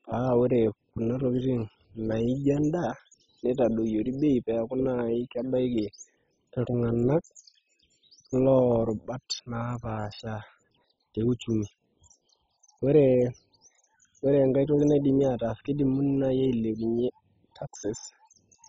paa ore kuna tokitin naa ijio endaa nitadoyiori bei peeku naai kebaiki iltung'anak loorubat naapasha te uchumi, ore enkae toki naidimi aataas kidimi naai ailepunyie taxes